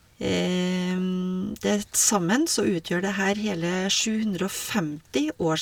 Det t sammen så utgjør det her hele sju hundre og femti